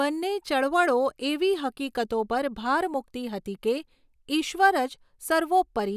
બંને ચળવળો એવી હકીકતો પર ભાર મુકતી હતી કે ઈશ્વર જ સર્વોપરી